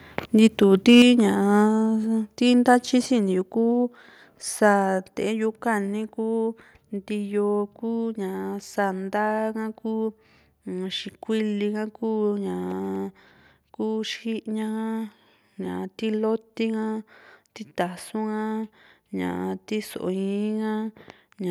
ntitu ti ñaa ti ntatyi si´ni yu kuu sáa te´e yu kani, kuu ntíoo ku, sáa ntaa ha, kuu mxikuili ha, ku ñaa, ku xiña ka, ña ti loti ka, ti tasu´nka, ñaa ti so´o iin ka,